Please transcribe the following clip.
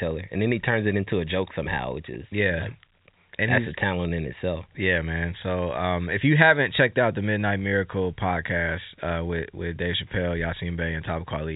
And then he turns it into a joke somehow, which is yeah. Like, and that's a talent in itself. Yeah, man. So um, if you haven't checked out the Midnight Miracle podcast uh, with with Dave Chappelle, Yasin Bey, and Top Kweli,